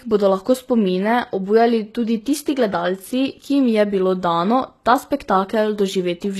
bodo lahko spomine obujali tudi tisti gledalci, ki jim je bilo dano ta spektakel doživeti